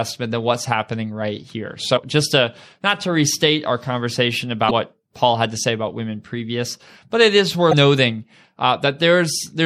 Testament than what's happening right here. So just to not to restate our conversation about what Paul had to say about women previous. But it is worth noting uh, that there's there's